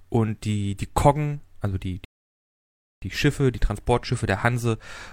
und die, die Koggen, also die, die Schiffe, die Transportschiffe der Hanse,